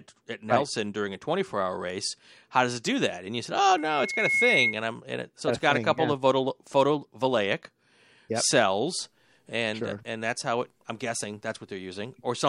at Nelson right. during a 24 hour race. How does it do that? And you said, oh, no, it's got a thing. And I'm in it, so got it's got a, thing, a couple yeah. of photo, photovoltaic yep. cells. And, sure. and that's how it, I'm guessing that's what they're using or